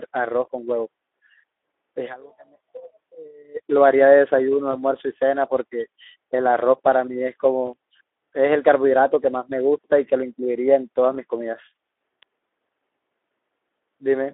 arroz con huevo. Es algo que me- eh, lo haría de desayuno, almuerzo y cena porque el arroz para mí es como, es el carbohidrato que más me gusta y que lo incluiría en todas mis comidas. Dime,